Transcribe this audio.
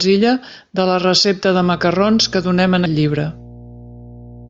senzilla de la recepta de macarrons que donem en aquest llibre.